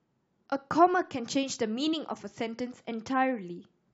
a comma can change the meaning of a sentence entirely